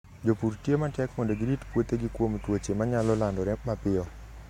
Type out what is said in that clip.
Jopur tiyo matek mondo girit puothegi kuom tuoche manyalo landore mapiyo.